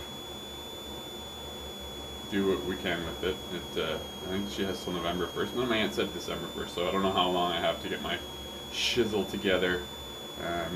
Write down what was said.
do what we can with it. It uh, I think she has till November first. No, my aunt said December first, so I don't know how long I have to get my shizzle together. Uh,